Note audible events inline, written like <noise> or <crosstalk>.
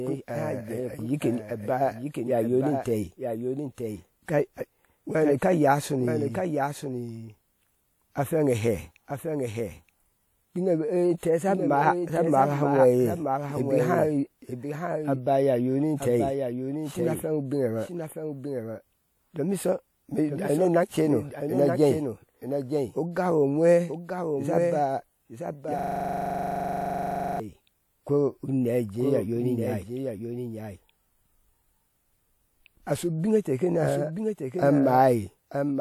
jeu a haa jei <hesitation> yike a a ba aye ayoa ni intei ka uweheneno ka yáá a a fweŋ ehéé ubine entee sha maha a hɛye ibik haa a ba ayaayo ni intei shina fweŋ ubiŋe ba domi sholo inda ne eneŋ comno ena ji agau owhe shaba a ko une ajee a yoayo ni inyai asshu ubiŋe intee kena a mdi